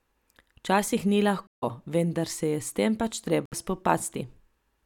Včasih ni lahko, vendar se je s tem pač treba spopasti.